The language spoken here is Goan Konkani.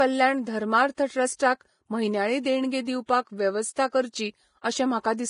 कल्याण धर्मार्थ ट्रस्ट क म्हयन्याळी देणगी दिवपाक वेवस्था करची अशें म्हाका